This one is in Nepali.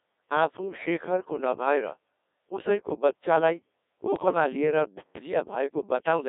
आफू शेखरको नभएर उसैको बच्चालाई कोखमा लिएर दोजिया भएको बताउँदै